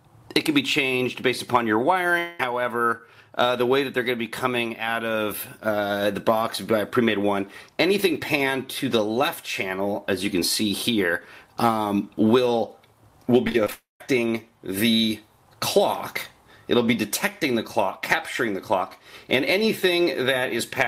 it can be changed based upon your wiring, however, uh, the way that they're going to be coming out of uh, the box by a pre-made one, anything panned to the left channel, as you can see here, um, will, will be affecting the clock. It'll be detecting the clock, capturing the clock, and anything that is